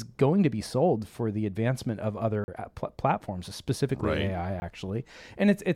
going to be sold for the advancement of other uh, pl- platforms, specifically right. AI, actually. And it's it's